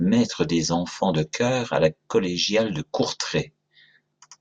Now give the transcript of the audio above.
maître des enfants de chœur à la collégiale de Courtrai.